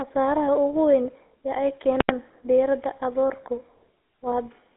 Khasaaraha ugu weyn ee ay keenaan diirrada aboorku waa